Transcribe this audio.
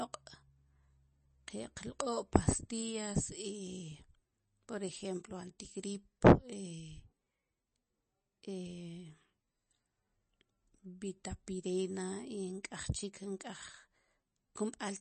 ke kqlq'o pastillas i por ejemplo antigrip vitapirena i nk'ej chik nk'ej kumb'al